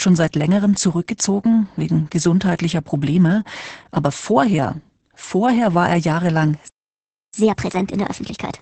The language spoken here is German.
schon seit längerem zurückgezogen, wegen gesundheitlicher Probleme. Aber vorher, vorher war er jahrelang sehr präsent in der Öffentlichkeit.